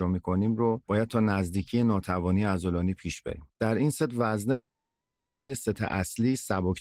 میکنیم رو باید تا نزدیکی ناتوانی عضلانی پیش بریم در این ست وزنه ست اصلی سبکتر